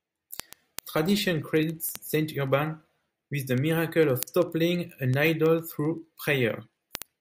Tradition credits Saint Urban with the miracle of toppling an idol through prayer.